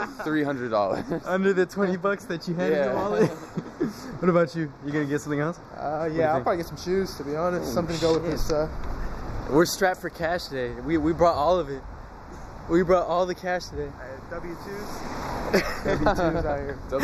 three hundred dollars. Under the twenty bucks that you had yeah. in your wallet. What about you? You gonna get something else? Uh, yeah, I'll think? probably get some shoes, to be honest. Oh, something shit. to go with this. Uh... We're strapped for cash today. We, we brought all of it. We brought all the cash today. Uh, W-2s. W-2s out here.